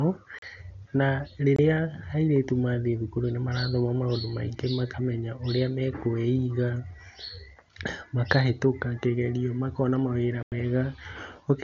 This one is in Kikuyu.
Na, rĩrĩa airĩtu mathiĩ thukuru nĩmarathoma mandũ maingĩ makamenya ũrĩa mekwĩiga, makahĩtũka kĩgerio, makona mawĩra mega